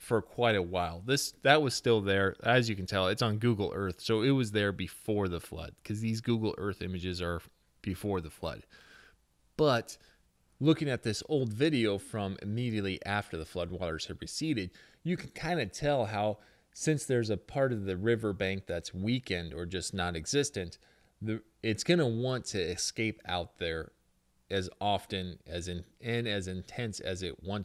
for quite a while. This that was still there, as you can tell. It's on Google Earth, so it was there before the flood because these Google Earth images are before the flood. But looking at this old video from immediately after the floodwaters had receded, you can kind of tell how since there's a part of the riverbank that's weakened or just non-existent, the it's going to want to escape out there as often as in and as intense as it wants